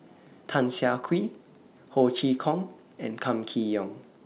Tan Siah Kwee Ho Chee Kong and Kam Kee Yong